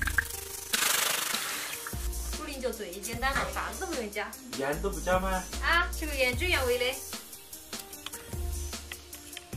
竹就最简单了，啥子都不用加。盐都不加吗？啊，吃个原汁原味的。